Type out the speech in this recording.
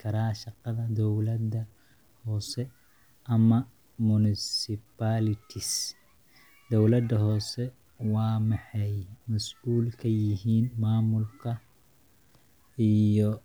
karaa shaqada dawladaha hoose ama municipalities Dawladaha hoose waxay mas'uul ka yihiin maamulka iyo